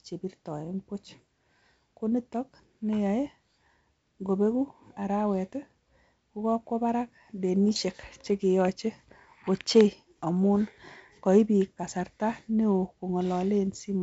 che kibirtoen buch. Ko nitet ngobeeku aarawet i,kokakwo barak Denise che keyoche ochei ngamun koib biik kasartaa neo kongalale en simoit